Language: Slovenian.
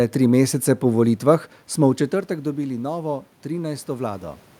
tri mesece po volitvah smo v četrtek dobili novo, trinajsto vlado.